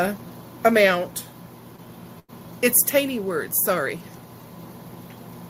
amount. It's tiny words, sorry.